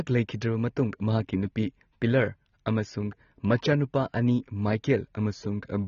ꯂꯩꯈꯤꯗ꯭ꯔꯕ ꯃꯇꯨꯡ ꯃꯍꯥꯛꯀꯤ ꯅꯨꯄꯤ ꯄꯤꯂꯔ ꯑꯃꯁꯨꯡ ꯃꯆꯥꯅꯨꯄꯥ ꯑꯅꯤ, ꯃꯥꯢꯀꯦꯜ ꯑꯃꯁꯨꯡ